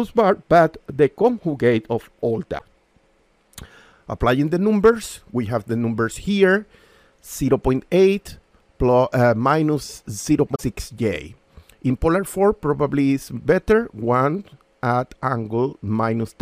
bar, but the conjugate of all Applying the numbers, we have the numbers here, 0.8 plus, uh, minus 0.6j. In polar form, probably is better, 1 at angle minus